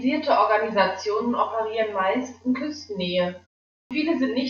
Organisationen operieren meist in Küstennähe viele sind